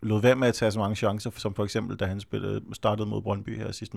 lod være med at tage så mange chancer, som for eksempel, da han spillede, startede mod Brøndby her sidste